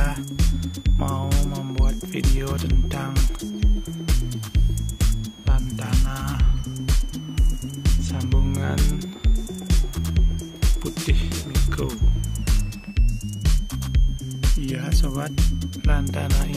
mau membuat video tentang lantana sambungan putih mikro. Iya sobat, lantana